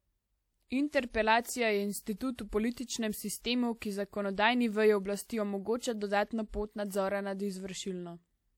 Interpelacija je institut v političnem sistemu, ki zakonodajni veji oblasti omogoča dodatno pot nadzora nad izvršilno.